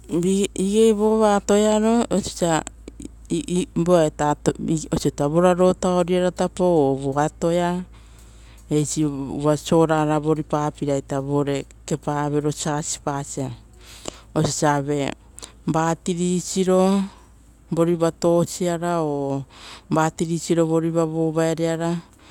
Igei vo atoiaro, ora tapo vo vo uvuapa tapi eisi uva ravireopara uva vara eva voripaiveira, vore kaparai avero siasipasa. Oiso osa ave vatiri siro vore tosiara, o aveavareoreopara,